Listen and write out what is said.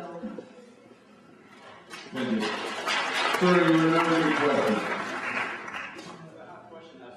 development. Thank you. Sorry, you remember your question.